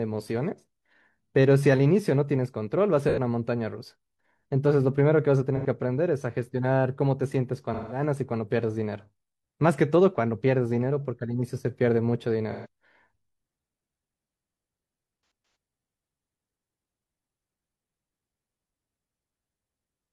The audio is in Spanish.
de emociones. Pero si al inicio no tienes control, va a ser una montaña rusa. Entonces, lo primero que vas a tener que aprender es a gestionar cómo te sientes cuando ganas y cuando pierdes dinero. Más que todo cuando pierdes dinero, porque al inicio se pierde mucho dinero.